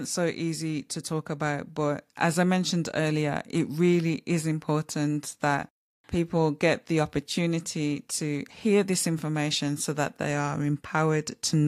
so easy to talk about, but as I mentioned earlier, it really is important that people get the opportunity to hear this information so that they are empowered to